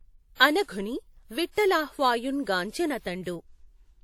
అనఘుని విట్ఠలాహ్వయుఁ గాంచె నతఁడు